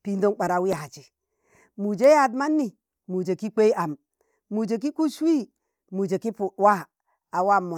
pịndọwụ ɓarau yaajị mụjẹ yaaj mannị, mụjẹ kị kwẹ am mụjẹ kị kụs wị, mụjẹ kị pụ wa a wam